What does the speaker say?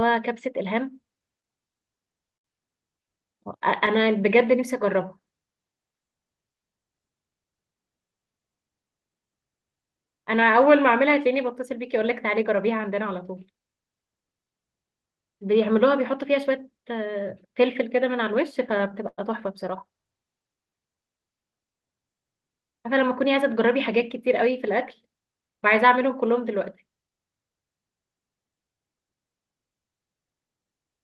هو كبسه الهام أ- انا بجد نفسي اجربها انا اول ما اعملها هتلاقيني بتصل بيكي اقول لك تعالي جربيها عندنا على طول بيعملوها بيحطوا فيها شوية آه، فلفل كده من على الوش فبتبقى تحفة بصراحة عارفة لما تكوني عايزة تجربي حاجات كتير قوي في الأكل وعايزة أعملهم كلهم دلوقتي